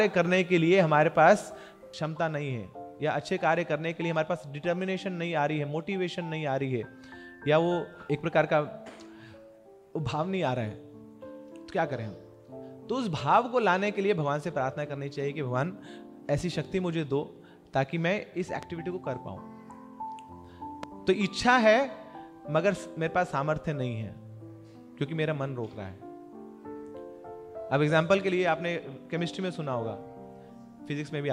करने के लिए हमारे पास क्षमता नहीं है या अच्छे कार्य करने के लिए हमारे पास डिटर्मिनेशन नहीं आ रही है मोटिवेशन नहीं आ रही है या वो एक प्रकार का भाव नहीं आ रहा है क्या करें हम तो उस भाव को लाने के लिए भगवान से प्रार्थना करनी चाहिए कि भगवान ऐसी शक्ति मुझे दो ताकि मैं इस एक्टिविटी को कर पाऊं तो इच्छा है मगर मेरे पास सामर्थ्य नहीं है क्योंकि मेरा मन रोक रहा है अब एग्जाम्पल के लिए आपने केमिस्ट्री में सुना होगा फिजिक्स में भी